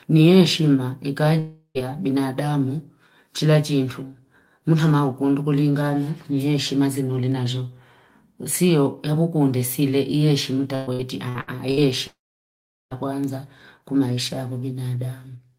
Ni yeshima ika haji engea binadamu chila jintu. Mutama ukunduku lingana, ni yeshima zingule na jo. Siyo, ehu kundesile yeshima halijaguanza kuma yeshia kubinadamu.